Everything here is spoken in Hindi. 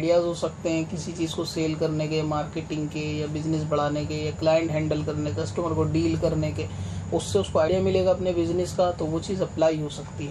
आइडियाज़ हो सकते हैं किसी चीज़ को सेल करने के मार्केटिंग के या बिज़नेस बढ़ाने के या क्लाइंट हैंडल करने के कस्टमर को डील करने के उससे उसको आइडिया मिलेगा अपने बिज़नेस का तो वो चीज़ अप्लाई हो सकती